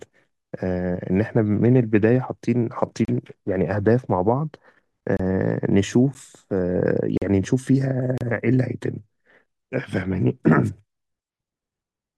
آه، ان احنا من البداية حاطين حاطين يعني اهداف مع بعض آه، نشوف آه، يعني نشوف فيها ايه اللي هيتم فاهماني